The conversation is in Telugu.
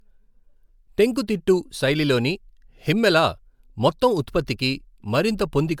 టెంకుతిట్టు శైలిలోని హిమ్మెల మొత్తం ఉత్పత్తికి మరింత పొందికగా